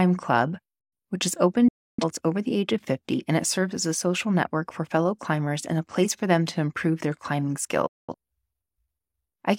Club, which is open adults over the age of 50, and it serves as a social network for fellow climbers and a place for them to improve their climbing skills. I